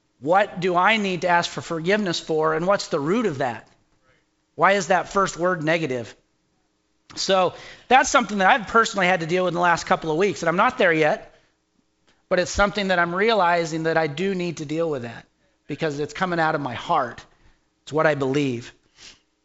What do I need to ask for forgiveness for? And what's the root of that? Why is that first word negative? So, that's something that I've personally had to deal with in the last couple of weeks, and I'm not there yet but it's something that I'm realizing that I do need to deal with that because it's coming out of my heart. It's what I believe.